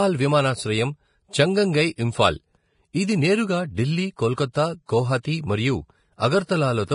విమానాశ్రయం చంగంగై, ఇంఫాల్. ఇది నేరుగా ఢిల్లీ, కోల్కతా, గౌహతి మరియు అగర్తలాలతో